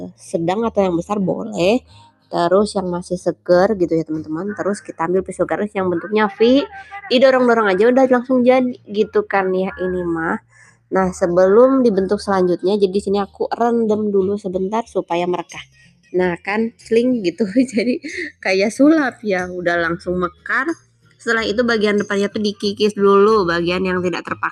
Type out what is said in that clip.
sedang atau yang besar boleh terus yang masih seger gitu ya teman-teman terus kita ambil pisau garis yang bentuknya V didorong-dorong aja udah langsung jadi gitu kan ya ini mah nah sebelum dibentuk selanjutnya jadi sini aku rendam dulu sebentar supaya merekah nah kan celing gitu jadi kayak sulap ya udah langsung mekar setelah itu bagian depannya tuh dikikis dulu bagian yang tidak terpakai